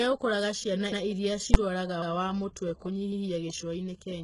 ũrĩa ũkoraga ciana irĩa cirwaraga wa mũtwe kũnyĩha Gĩcũai-nĩ Kenya.